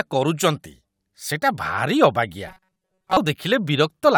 କରୁଚନ୍ତି, ସେଇଟା ଭାରି ଅବାଗିଆ, ଆଉ ଦେଖିଲେ ବିରକ୍ତ